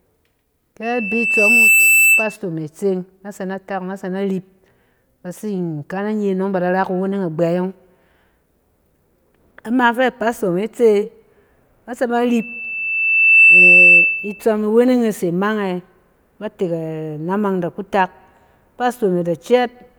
kɛ bi tsↄm wu tↄ na pastor me tsong nɛ tsɛ na torang, nɛ tsɛ na rip, ba tsi kane nye nↄng ba da ra koweneng mgbey ↄng. Ama fɛ pastor me tse, ba tsɛ ba rip itsↄm iweneng e se a mang ɛ? Ba tek a naming da ku tak, pastor me da cɛɛt,